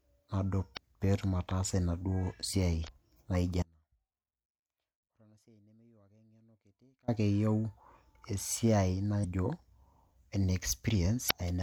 nadupaa peetum ataasa enaduo siai naijio kake eyieu esiai naaji aatejo ene experience ena